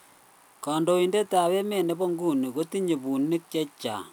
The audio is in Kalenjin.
kandoinet ab emet nebo nguno kotinye punyik che chang